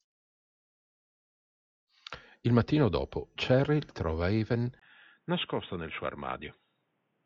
Il mattino dopo Cheryl trova Heaven nascosta nel suo armadio.